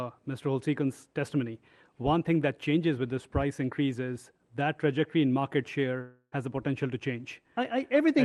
uh, Mr. Holtz-Eakin's testimony. One thing that changes with this price increase is that trajectory in market share has the potential to change. I, I, everything